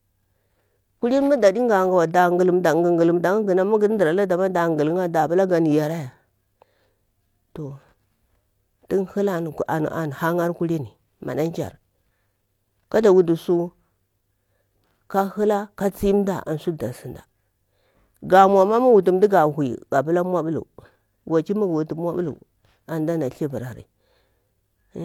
Kulima mu gaɗi gah gah wa da ghaghalunta mya kada pila gan yara ya to tun hela anhang kulum maɗanƙyar kada wutu su ka hela ka tsi mda an sutu da sinda ga mauma muga wutu mda ga huyi ga pila mauɓulu, waci mugu wutu mauɓulu an mdana thivirari